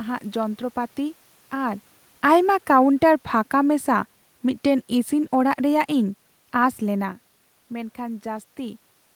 ᱱᱟᱦᱟᱜ ᱡᱚᱱᱛᱨᱚᱯᱟᱹᱛᱤ ᱟᱨ ᱟᱭᱢᱟ ᱠᱟᱣᱩᱱᱴᱟᱨ ᱯᱷᱟᱸᱠᱟ ᱢᱮᱥᱟ ᱢᱤᱫᱴᱟᱝ ᱤᱥᱤᱱ ᱚᱲᱟᱜ ᱨᱮᱭᱟᱜ ᱤᱧ ᱟᱥ ᱞᱮᱱᱟ, ᱢᱮᱱᱠᱷᱟᱱ ᱡᱟᱹᱥᱛᱤ